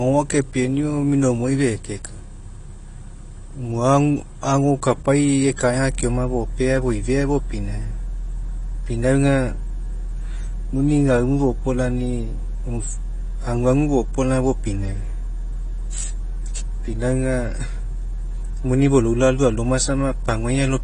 magogo kepenio minomuai feka. Emu ago ago kapai kekaega keoma fopea foifea fopinauga, pinauga muni gaumu fopolani aguagu fopolaga fopinauga pinauga muni foloulalu aloma sama paguai